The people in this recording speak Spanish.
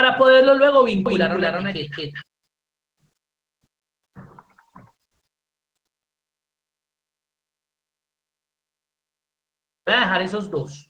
para poderlo luego vincular a una etiqueta. a dejar esos dos.